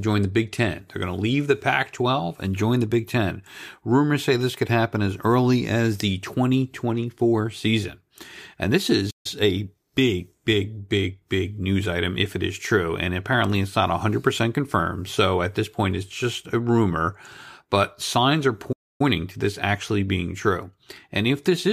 join the Big Ten. They're going to leave the Pac 12 and join the Big Ten. Rumors say this could happen as early as the 2024 season. And this is a big, big, big, big news item if it is true. And apparently it's not 100% confirmed. So at this point, it's just a rumor but signs are pointing to this actually being true. And if this is